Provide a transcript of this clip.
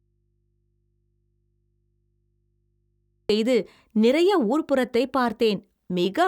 செய்து நிறைய ஊர்ப்புறத்தைப் பார்த்தேன். மிக